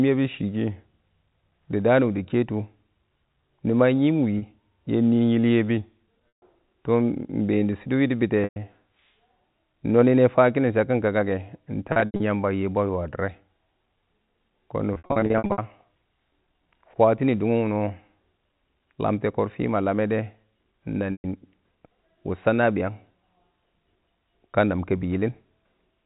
yɛbi shɪkɪ dɪ daan nɪbs dɪ kɛtor nɪmang yɪlim iɪngwɪɪn yɛ nɪ iɪng yɪl yɛbu kɪ tɔ iɪngbeen dɪ shɪds wɪɪnidɪ bɪtɛ nonɪ nɛ shakɪns kə kə kɛ iɪngtedon yamba yɛbu a yo a drrekʊn nɪ fanngin yamba fwatin dʊngum wunɪws lamte kɪrfi ma lamme dɛ nannɪ wɪɪn sha naan biyang kə nam kɛbi yɪli